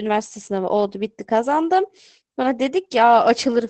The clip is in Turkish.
üniversite sınavı oldu bitti kazandım. Sonra dedik ya açılır